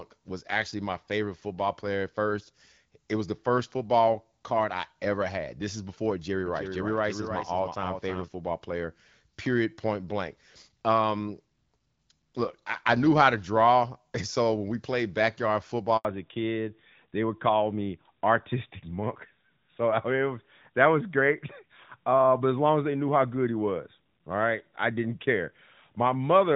was actually my favorite football player at first. It was the first football card I ever had. This is before Jerry Rice. Jerry Rice is my all time favorite football player, period, point blank. Um, look, I, I, knew how to draw. And so when we played backyard football as a kid, they would call me Artistic Monk. So I mean, was, that was great. Uh, but as long as they knew how good he was, all right, I didn't care. My mother